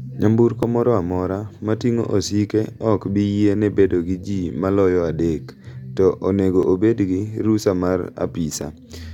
Nyamburko moro amora mating'o osike ok bi yiene bedo gi ji maloyo adek , to onego obed gi rusa mar apisaa.